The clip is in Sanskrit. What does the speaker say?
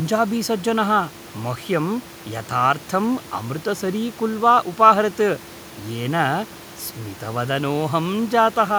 पञ्जाबीसज्जनः मह्यं यथार्थम् अमृतसरीकुल्चा उपाहरत्, येन स्मितवदनोहं जातः।